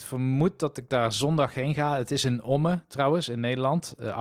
vermoed dat ik daar zondag heen ga. Het is in Omme trouwens, in Nederland. Eh,